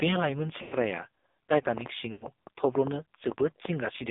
बे लायमोन सेंग्राया टाइटानिक सिङाव थब्ल'नो जोबोद जिंगा